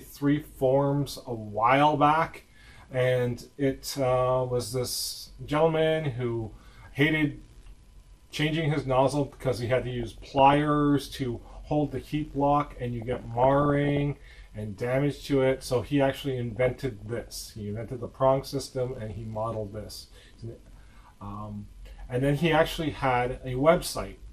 MK3 forums a while back. And it uh, was this gentleman who hated changing his nozzle because he had to use pliers to hold the heat block and you get marring and damage to it. So he actually invented this. He invented the prong system and he modeled this. Um, and then he actually had a website.